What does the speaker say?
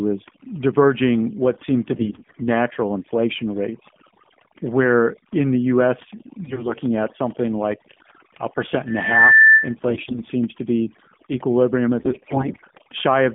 is diverging what seem to be natural inflation rates, where in the US, you're looking at something like a percent and a half inflation seems to be equilibrium at this point shy of